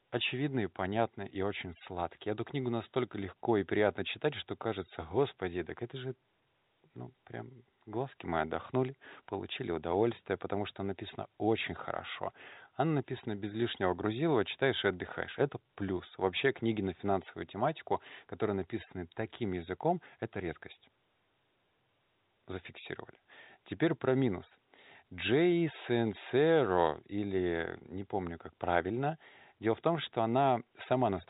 очевидные, понятные и очень сладкие. Эту книгу настолько легко и приятно читать, что кажется, господи, так это же, ну, прям глазки мои отдохнули, получили удовольствие, потому что написано очень хорошо. Она написана без лишнего грузилова, читаешь и отдыхаешь. Это плюс. Вообще книги на финансовую тематику, которые написаны таким языком, это редкость зафиксировали. Теперь про минус. Джей Сенсеро, или не помню как правильно, Дело в том, что она сама на